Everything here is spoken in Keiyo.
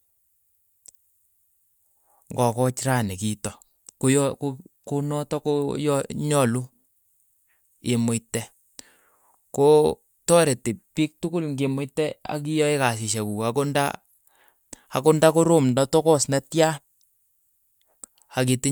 ng'okooch rani kiito, ko ya ko- konotok ko ya nyalu imuite, ko tareti piik tukul, ngi muite akiyae kasisheek kuuk ang'ot nda ang'ot nda koroom, nda tokos netia ak itinye